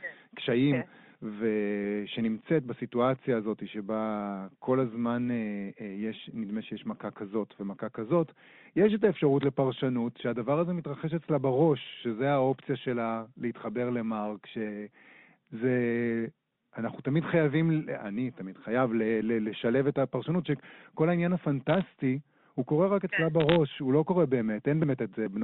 כן. קשיים, כן. ושנמצאת בסיטואציה הזאת, שבה כל הזמן אה, אה, יש, נדמה שיש מכה כזאת ומכה כזאת, יש את האפשרות לפרשנות שהדבר הזה מתרחש אצלה בראש, שזה האופציה שלה להתחבר למרק, שזה... אנחנו תמיד חייבים, אני תמיד חייב ל, ל, לשלב את הפרשנות, שכל העניין הפנטסטי, הוא קורה רק אצלה כן. בראש, הוא לא קורה באמת, אין באמת את אה, בנות